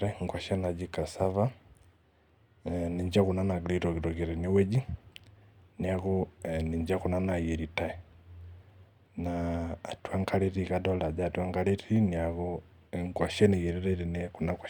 inkuashen naaji cassava, ninche kuna naakirae aitokitokie tenewoji. Neeku ninche kuna naayieritae. Naa atua enkare etii, adolta ajo atua enkare etii neeku ingwashen eyieritae tene kuna